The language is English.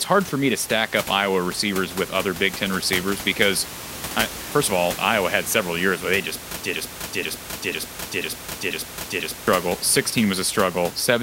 hard for me to stack up Iowa receivers with other Big Ten receivers because, I, first of all, Iowa had several years where they just did struggle, 16 was a struggle, 17